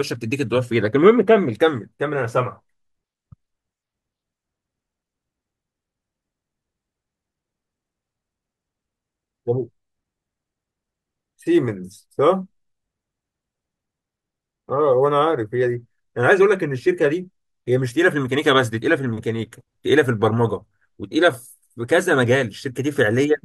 باشا بتديك الدولار في ايدك المهم كمل كمل كمل انا سامعك طب سيمنز صح؟ اه وانا عارف هي دي انا عايز اقول لك ان الشركه دي هي مش تقيله في الميكانيكا بس دي تقيله في الميكانيكا تقيله في البرمجه وتقيله في كذا مجال الشركه دي فعليا